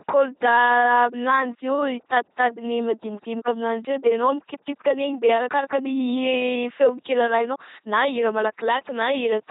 corde aminanjy io taditadiny madinidinika aminanjy io de enao mikitikitika agn'iny de arakaraka ny feon-kira arahinao na hira malakilaky na hira